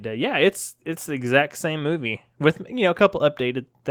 uh, yeah, it's it's the exact same movie with you know a couple updated